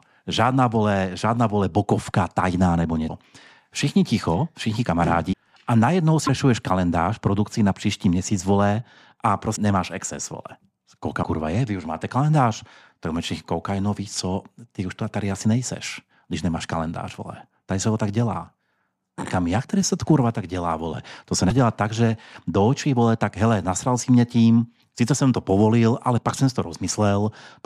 Žádná vole, žádná vole bokovka tajná nebo něco. Všichni ticho, všichni kamarádi a najednou si refreshuješ kalendář produkcí na příští měsíc, vole, a prostě nemáš exces, vole. Koukám, kurva je, vy už máte kalendář. Tak mi všichni koukají, no víš co, ty už tady asi nejseš, když nemáš kalendář, vole. Tady se to tak dělá. Kam jak tady se to kurva tak dělá, vole? To se dělat tak, že do očí, vole, tak hele, nasral si mě tím, Sice jsem to povolil, ale pak jsem si to rozmyslel,